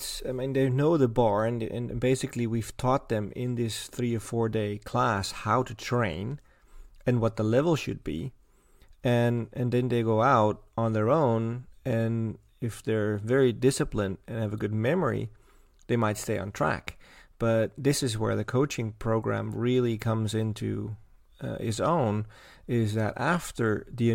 it's I mean they know the bar and and basically we've taught them in this three or four day class how to train and what the level should be and and then they go out on their own and if they're very disciplined and have a good memory they might stay on track but this is where the coaching program really comes into uh, its own is that after the